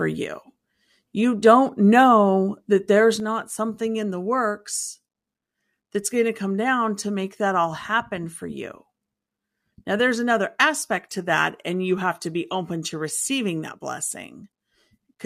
you. You don't know that there's not something in the works that's going to come down to make that all happen for you. Now, there's another aspect to that, and you have to be open to receiving that blessing.